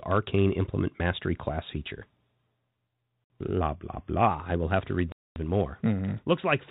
arcane implement mastery class feature. Blah, blah, blah. I will have to read even more. Mm-hmm. Looks like